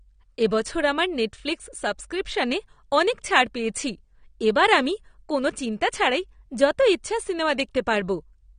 এবছর আমার নেটফ্লিক্স সাবস্ক্রিপশনে অনেক ছাড় পেয়েছি। এবার আমি কোনও চিন্তা ছাড়াই যত ইচ্ছা সিনেমা দেখতে পারবো।